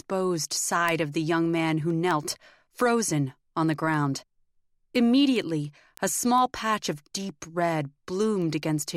exposed side of the young man who knelt, frozen, on the ground. Immediately, a small patch of deep red bloomed against his